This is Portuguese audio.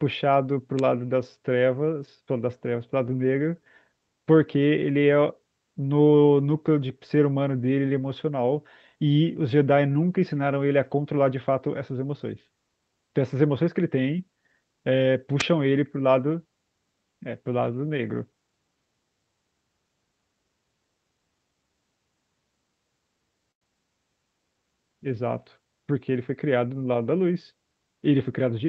puxado pro lado das trevas, pro lado das trevas, pro lado negro, porque ele é no núcleo de ser humano dele, ele é emocional, e os Jedi nunca ensinaram ele a controlar de fato essas emoções. Então, essas emoções que ele tem, é, puxam ele pro lado, é, pro lado negro. Exato. Porque ele foi criado do lado da luz. Ele foi criado